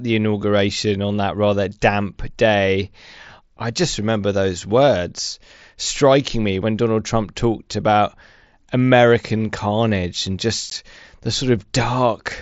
the inauguration on that rather damp day. I just remember those words striking me when Donald Trump talked about American carnage and just the sort of dark